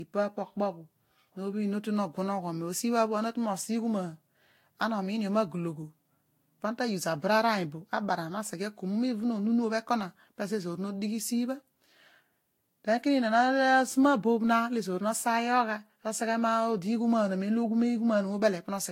ibam even onunu ekona pizo ezoor no dighi sibha den kin inon ara suma bobh na olo ezoor no osaayogh gha, oseghe iniighuman ama ughum ighuman obho ubele po kpo